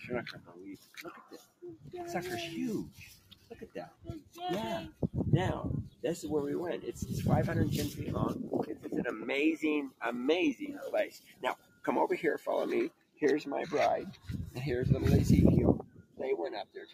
You're not going to believe it. Look at this. sucker's huge. Look at that. Yeah. Now, this is where we went. It's, it's 510 feet long. It's, it's an amazing, amazing place. Now, come over here, follow me. Here's my bride, and here's little Ezekiel they went up there too.